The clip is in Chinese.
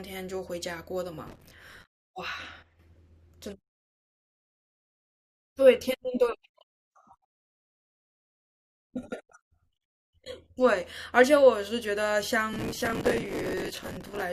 天就回家过的嘛，哇，真对，天天都有对，而且我是觉得相相对于成都来